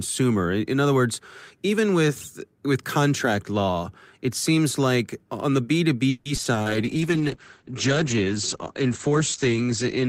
consumer. In other words, even with with contract law, it seems like on the B2B side, even judges uh, enforce things in